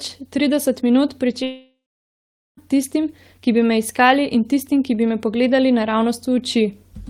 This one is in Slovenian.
trideset minut, pri tistim, ki bi me iskali, in tistim, ki bi me pogledali naravnost v oči.